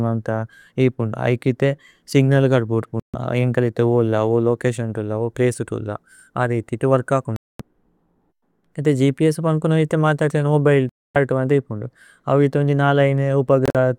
മന്ത ഏഇപുന്ദു ഐത ഏതേ സിഗ്നല കദ പുതു। പുന്ദു ഏന്കല ഏതേ വോ അല്ല വോ ലോചതിഓന് തോ അല്ല വോ। പ്ലചേ തോ അല്ല അദ ഏതേ ഇതേ വല്ക പന്പുന്ദു ഏത ഗ്പ്സ്। പന്പുന്ദു ഇതേ മത ഏതേലേനേ മോബിലേ കര്തു അന്ദ। ഏഇപുന്ദു അവു ഏതേ ഉന്ജേ നാലയ്നേ ഉപഗ്രഹവു